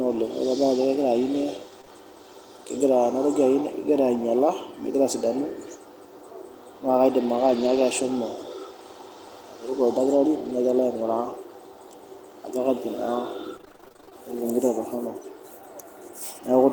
naa oleng. Ore pee adol ajo kegira asidanu ,kaidim ake ashomo aingoru oldakitari ajo kaji naa eningito toronok. Neeku